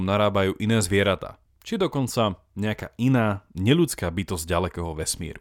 narábajú iné zvieratá, či dokonca nejaká iná, neľudská bytosť ďalekého vesmíru.